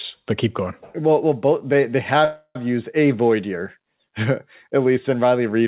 but keep going well well both they they have used a void year at least in riley reiff's